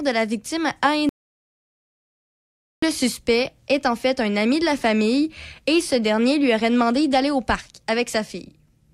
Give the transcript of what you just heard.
de la victime a indiqué le suspect est en fait un ami de la famille et ce dernier lui aurait demandé d'aller au parc avec sa fille.